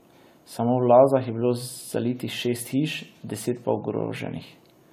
Samo v Lazah je bilo zalitih šest hiš, deset pa ogroženih.